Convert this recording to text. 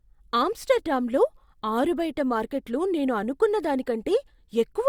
ఆమ్స్టర్డామ్లో ఆరుబయట మార్కెట్లు నేను అనుకున్న దానికంటే ఎక్కువ